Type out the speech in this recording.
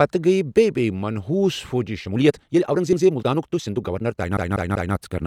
پتہٕ گیہ بیٚیہ بیٚیہ منحوٗس فوجی شمولیت، ییٚلہ اورنٛگزیب ملتانُک تہٕ سندُھک گورنر تٲیِنات کرنہٕ